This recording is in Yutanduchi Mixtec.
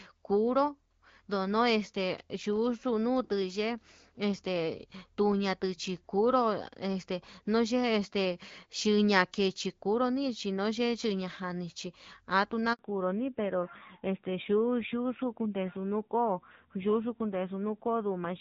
kuruu yono este nutui ye'e este tuña'a tuchi kunru este noyee este xhiña ichi kunruu ndo yinuu ye'e yiña'a, jani chí atuu nakunru ni'í pero este xhuxu kundexu nuko xhuxu kundexu nuko